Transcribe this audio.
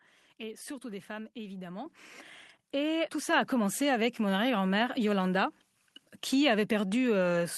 et surtout des femmes, évidemment. Et tout ça a commencé avec mon arrière-grand-mère, Yolanda, qui avait perdu